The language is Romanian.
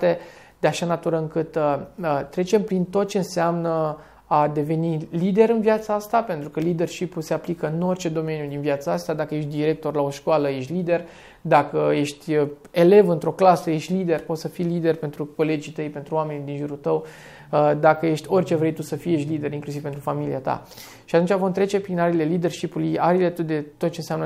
de așa natură încât uh, uh, trecem prin tot ce înseamnă a deveni lider în viața asta, pentru că leadership-ul se aplică în orice domeniu din viața asta. Dacă ești director la o școală, ești lider. Dacă ești uh, elev într-o clasă, ești lider. Poți să fii lider pentru colegii tăi, pentru oamenii din jurul tău. Uh, dacă ești orice vrei tu să fii, ești lider, inclusiv pentru familia ta. Și atunci vom trece prin arile leadership-ului, arile de tot ce înseamnă